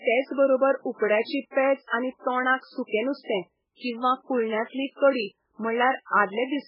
तेच बरोबर उकड्याची पेज आनी तोंडांक सुकें नुस्ते किंवां कुळण्यांतली कडी म्हळ्यार आदलें